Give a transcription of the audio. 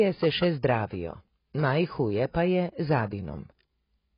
se še zdravijo, najhuje pa je z Adinom.